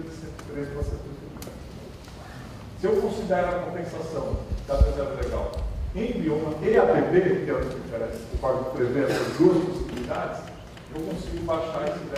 de 103 para 130. Se eu considero a compensação da reserva legal em bioma e APB, que é o que interessa, o código prevê essas duas possibilidades, eu consigo baixar esse